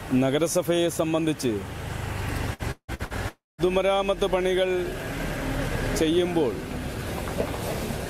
നഗരസഭയെ സംബന്ധിച്ച് പൊതുമരാമത്ത് പണികൾ ചെയ്യുമ്പോൾ